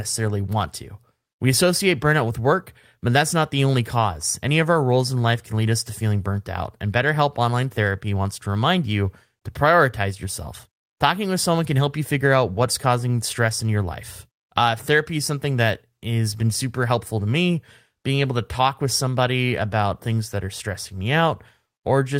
necessarily want to. We associate burnout with work, but that's not the only cause. Any of our roles in life can lead us to feeling burnt out, and BetterHelp Online Therapy wants to remind you to prioritize yourself. Talking with someone can help you figure out what's causing stress in your life. Uh, therapy is something that has been super helpful to me. Being able to talk with somebody about things that are stressing me out or